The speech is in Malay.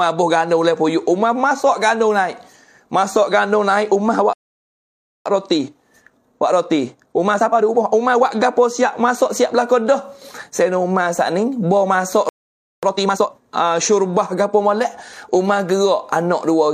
buh gandum le puyuk, Umar masuk gandum naik. Masuk gandum naik, Umar buat roti. Buat roti. Umar siapa duk rebuh? Umar buat gapo siap masuk siap lah dah. Sen Umar sat ni, bo masuk roti, masuk uh, syurbah gapo molek, Umar gerak anak dua